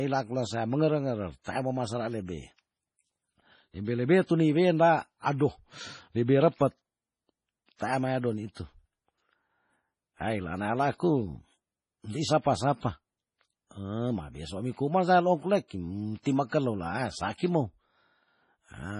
lakula seam menger ngerer tea memasara lebe lebe lebe tu niwe nda adoh lebe repet taan mea don nitu ay laan nea laku ndei sapa sap maeba suami kuma saa loklek kim timekelu laas saki mou